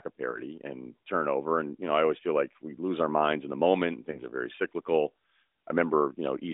of parity and turnover. And, you know, I always feel like we lose our minds in the moment and things are very cyclical. I remember, you know,